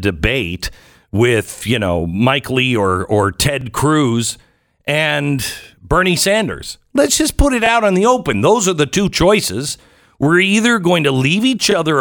debate with you know Mike Lee or or Ted Cruz and Bernie Sanders. Let's just put it out in the open. Those are the two choices. We're either going to leave each other